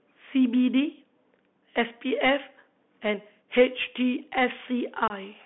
C B D S P F and H T S C I